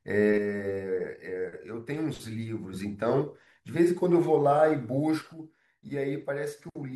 é, é, eu tenho uns livros, então, de vez em quando eu vou lá e busco, e aí parece que o